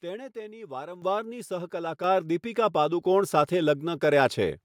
તેણે તેની વારંવારની સહકલાકાર દીપિકા પાદુકોણ સાથે લગ્ન કર્યા છે.